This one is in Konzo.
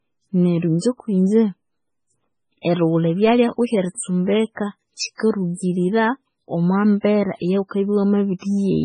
Neryo inje okwinje erighulha ebyalya kutse eritsumba eka kyikarugirira omwambera eyaghukabya iwamabiriyeyamu